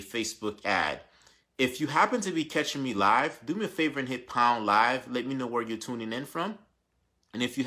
Facebook ad. If you happen to be catching me live, do me a favor and hit pound live. Let me know where you're tuning in from. And if you